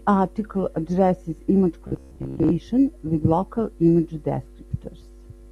article addresses image classification with local image descriptors.